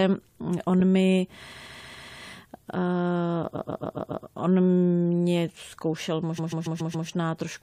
on mi Uh, on mě zkoušel možná trošku